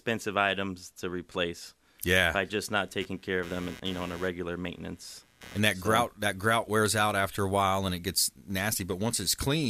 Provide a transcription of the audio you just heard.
expensive items to replace. Yeah, by just not taking care of them, and you know, on a regular maintenance. And that so. grout that grout wears out after a while, and it gets nasty. But once it's clean,